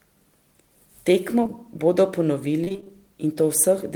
Tekmo bodo ponovili, in to vseh